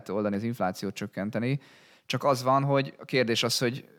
oldani az inflációt csökkenteni, csak az van, hogy a kérdés az, hogy